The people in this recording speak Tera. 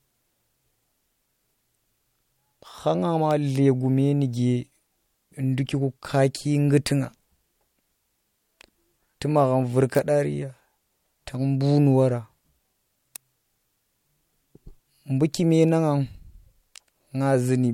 khama nga ma dlegume nuke ndukiku kaa ki ngguti ngga tu magham vur kadari ya tang mbuu nu wara, mbukeme na nga nga zuni